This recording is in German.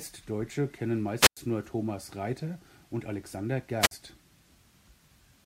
Westdeutsche kennen meistens nur Thomas Reiter und Alexander Gerst.